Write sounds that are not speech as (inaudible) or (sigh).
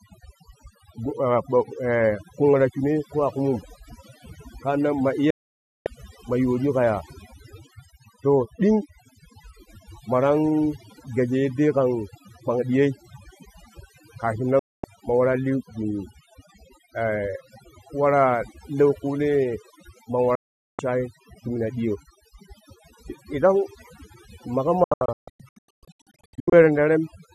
(hesitation) kunga ta shunee ko a ƙumun kaan nan ma iyayei ma yuwojui ka yaa to ɗing ma ta gee yeddee kan kpang diyooi kafin nan man waraa li gun (hesitation) wa raa leuƙuno yee man waraa shaai ti mina ɗiyoo idan maƙo maa yu wenen terem